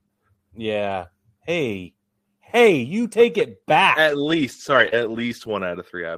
Yeah. Hey, hey, you take it back. At least, sorry, at least one out of three. I